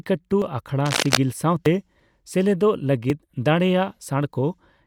ᱡᱟᱞᱞᱤᱠᱟᱴᱴᱩ ᱟᱠᱷᱟᱲᱟ ᱥᱤᱜᱤᱞ ᱥᱟᱣᱛᱮ ᱥᱮᱞᱮᱫᱚᱜ ᱞᱟᱹᱜᱤᱫ ᱫᱟᱲᱮᱭᱟᱜ ᱥᱟᱬᱠᱚ